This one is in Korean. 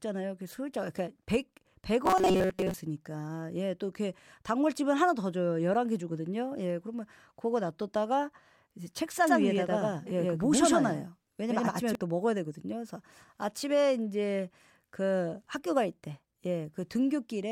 먹잖아요. 그 슬쩍, 그러니까 1 0 100원에 10개였으니까. 예, 또 이렇게 단골집은 하나 더 줘요. 11개 주거든요. 예, 그러면 그거 놔뒀다가 이제 책상 위에다가 예, 그 모셔놔요. 왜냐면 아침에 또 먹어야 되거든요. 그래서 아침에 이제 그 학교 갈때 예, 그 등굣길에